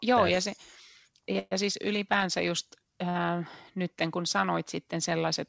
joo ja, se, ja siis ylipäänsä just äh, nytten kun sanoit sitten sellaiset,